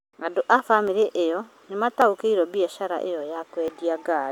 Andũ a bamĩrĩ ĩyo nĩmataukĩirwo biacara ĩya ya kũendia ngari